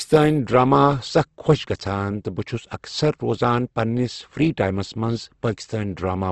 پاکِستٲنۍ drama سَکھ خۄش گژھان تہٕ بہٕ چُھس اکثر روزان پننِس فِرٛی ٹایمَس منٛز پاکِستٲنۍ ڈرٛاما